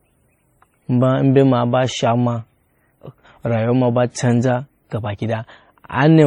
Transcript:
embe ma aba shaŋ ema rayuwa ema eba canja gabakidiya anit